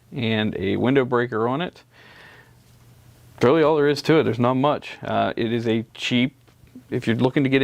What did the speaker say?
and a window breaker on it. Really all there is to it, there's not much. Uh, it is a cheap, if you're looking to get